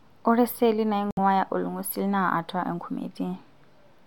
Ore seli nainguaya olngusil naa atua enkume etii.